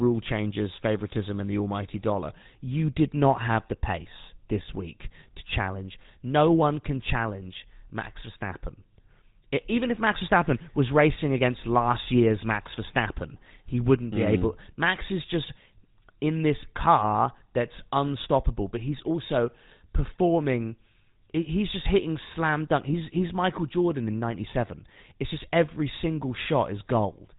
rule changes, favoritism, and the almighty dollar. You did not have the pace this week to challenge. No one can challenge Max Verstappen even if Max Verstappen was racing against last year's Max Verstappen, he wouldn't be mm. able. Max is just in this car that's unstoppable, but he's also performing. He's just hitting slam dunk. He's he's Michael Jordan in '97. It's just every single shot is gold.